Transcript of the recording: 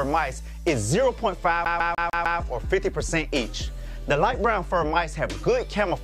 mice is 0.5 or 50% each. The light brown fur mice have good camouflage,